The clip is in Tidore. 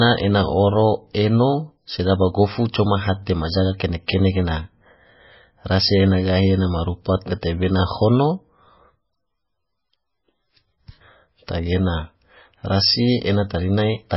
ena oro eno sedaba gofu, coma hate majaga ma kene-kene gena rasi ene gahi ena ma rupa gatebena hono tagena rasi ena tarine